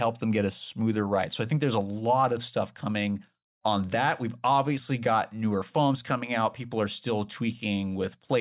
help them get a smoother ride? So I think there's a lot of stuff coming on that. We've obviously got newer foams coming out. People are still tweaking with plates,